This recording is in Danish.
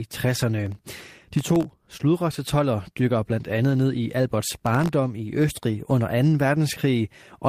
60'erne. De to sludrestetoller dykker blandt andet ned i Alberts barndom i Østrig under 2. verdenskrig og